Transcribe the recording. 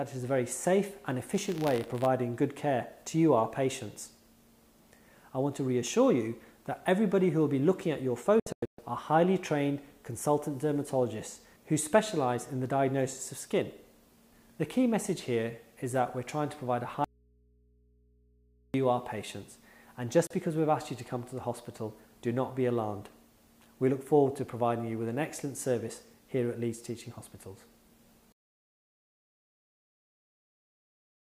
that it is a very safe and efficient way of providing good care to you, our patients. I want to reassure you that everybody who will be looking at your photos are highly trained consultant dermatologists who specialise in the diagnosis of skin. The key message here is that we're trying to provide a high you, our patients, and just because we've asked you to come to the hospital, do not be alarmed. We look forward to providing you with an excellent service here at Leeds Teaching Hospitals.